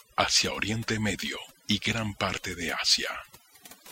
hacia Oriente medio y gran parte de Asia.